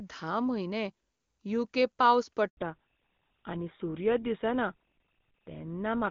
धा म्हयने यू.के. पावस पडटा आनी सूर्य दिसना तेन्ना